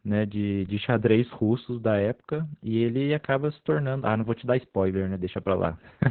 né? De, de xadrez russos da época. E ele acaba se tornando... Ah, não vou te dar spoiler, né? Deixa pra lá.